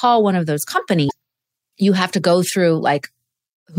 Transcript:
call one of those companies, you have to go through like